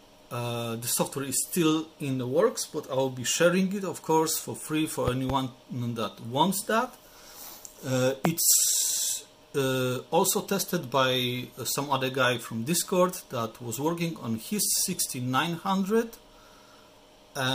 uh, the software is still in the works but I'll be sharing it of course for free for anyone that wants that uh, it's uh, also tested by uh, some other guy from Discord that was working on his 6900